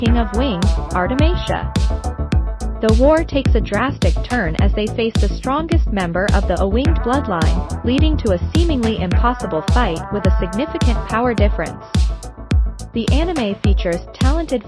King of Wings, Artematia. The war takes a drastic turn as they face the strongest member of the A-Winged bloodline, leading to a seemingly impossible fight with a significant power difference. The anime features talented